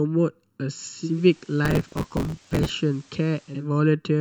promote a civic life of compassion care and volunteerism